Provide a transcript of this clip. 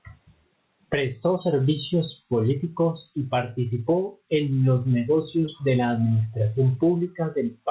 Prestó servicios políticos y participó en los negocios de la administración pública del